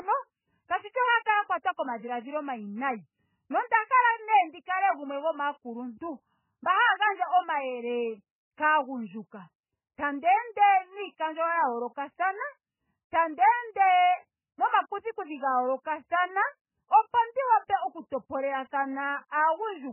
tashiti ohaya kala ya kwatwa komadhiladhilo omawiinayi. Nonda hala nee ndi kale gumwe gomaakuluntu mba haya gandja omayele kaagundjuka. Tandi ende niikandjo ya yoolokathana. tandi ende nomakuthikuthi ga yoolokathana opo ndi wape oku topolelathana aagundjuka.